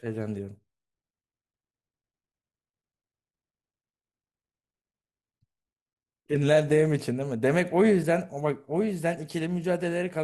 Efecan diyorum. Dinlendiğim için değil mi? Demek o yüzden o bak o yüzden ikili mücadeleleri